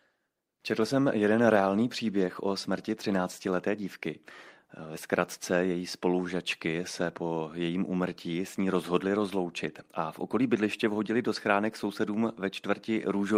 Četl jsem jeden reálný příběh o smrti 13-leté dívky. Eh, ve zkratce její spolužačky se po jejím umrtí s ní rozhodly rozloučit a v okolí bydliště vhodili do schránek sousedům ve čtvrti růžové